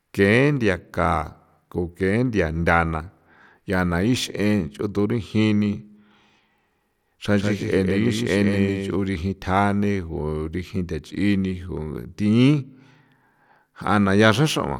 ke nthia ka ko ke nthia na ntha ncha ixin thu rijini xran chijeni ni cho rijin thjani ko rijin nthachi ni ko thin jaana yaa xraxrao'an